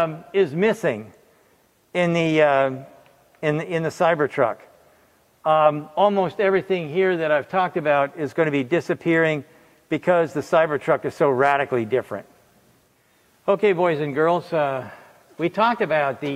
um, is missing in the, uh, in, in the Cybertruck. Um, almost everything here that I've talked about is going to be disappearing because the Cybertruck is so radically different. Okay, boys and girls, uh, we talked about the